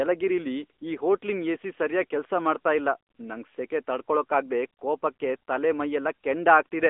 ಯಲಗಿರಿಲಿ ಈ ಹೋಟ್ಲಿನ್ ಏ.ಸಿ. ಸರ್ಯಾಗ್ ಕೆಲ್ಸ ಮಾಡ್ತಾ ಇಲ್ಲ, ನಂಗ್ ಸೆಖೆ ತಡ್ಕೊಳಕ್ಕಾಗ್ದೇ ಕೋಪಕ್ಕೆ ತಲೆ, ಮೈಯೆಲ್ಲ ಕೆಂಡ ಆಗ್ತಿದೆ.